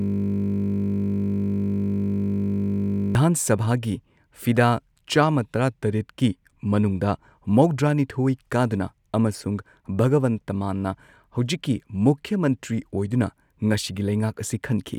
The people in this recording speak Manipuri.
ꯕꯤꯙꯥꯟ ꯁꯚꯥꯒꯤ ꯐꯤꯗꯥ ꯆꯥꯝꯃ ꯇꯔꯥꯇꯔꯦꯠꯀꯤ ꯃꯅꯨꯡꯗ ꯃꯧꯗ꯭ꯔꯥ ꯅꯤꯊꯣꯏ ꯀꯥꯗꯨꯅ ꯑꯃꯁꯨꯡ ꯚꯒꯋꯟꯇ ꯃꯥꯟꯅ ꯍꯧꯖꯤꯛꯀꯤ ꯃꯨꯈ꯭ꯌ ꯃꯟꯇ꯭ꯔꯤ ꯑꯣꯏꯗꯨꯅ ꯉꯁꯤꯒꯤ ꯂꯩꯉꯥꯛ ꯑꯁꯤ ꯈꯟꯈꯤ꯫